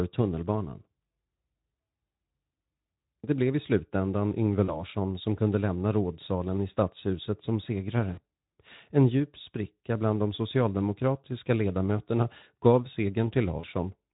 tunnelbanan. Det blev i slutändan Yngve Larsson som kunde lämna rådsalen i Stadshuset som segrare. En djup spricka bland de socialdemokratiska ledamöterna gav segern till Larsson